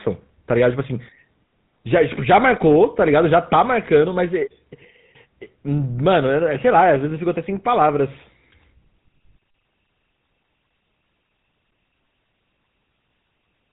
tá ligado? Tipo assim, já, tipo, já marcou, tá ligado? Já tá marcando, mas, é- hum, mano, é- sei lá, às vezes eu fico até sem palavras.